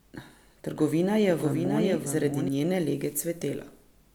Trgovina je v Emoni zaradi njene lege cvetela.